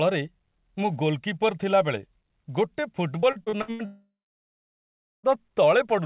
ଦଳରେ ମୁଁ ଗୋଲକିପର୍ ଥିଲାବେଳେ ଗୋଟେ ଫୁଟବଲ ଟୁର୍ଣ୍ଣାମେଣ୍ଟ ପାଦ ତଳେ